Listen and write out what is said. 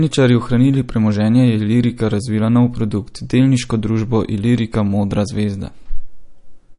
delničarji ohranili premoženje, je Ilirika razvila nov produkt, delniško družbo Ilirika Modra zvezda.